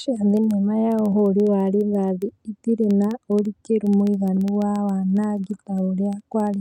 cia thinema ya ũhũri wa rithathi itirĩ na ũrikeru mũiganu wa wanangi ta urĩa kwarĩ